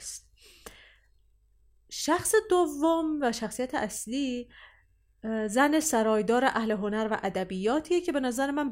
نیست شخص دوم و شخصیت اصلی زن سرایدار اهل هنر و ادبیاتیه که به نظر من